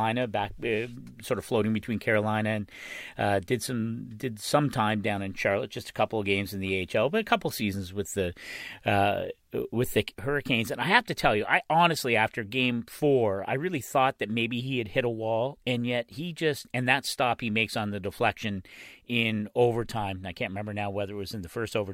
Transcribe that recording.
back uh, sort of floating between Carolina and uh, did some did some time down in Charlotte, just a couple of games in the AHL, but a couple seasons with the uh, with the Hurricanes. And I have to tell you, I honestly, after game four, I really thought that maybe he had hit a wall. And yet he just, and that stop he makes on the deflection in overtime. I can't remember now whether it was in the first first